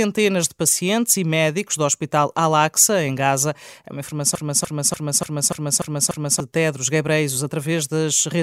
centenas de pacientes e médicos do Hospital Al-Aqsa, em Gaza. É uma informação Tedros Ghebreyesus, através das redes